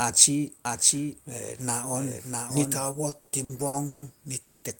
hatsih e na on, nit haobot tin bong nit e